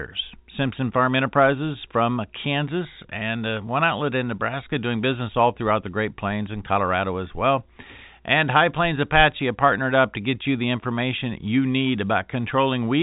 Simpson Farm Enterprises from Kansas and uh, one outlet in Nebraska doing business all throughout the Great Plains and Colorado as well. And High Plains Apache have partnered up to get you the information you need about controlling